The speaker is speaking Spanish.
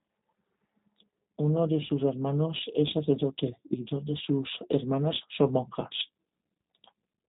Uno de sus hermanos es sacerdote y dos de sus hermanas son monjas.